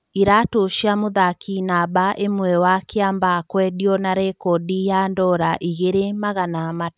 Iratũ cia mũthaki namba ĩmwe wa Kĩambaa kwendio na rekondi ya ndora ngiri magana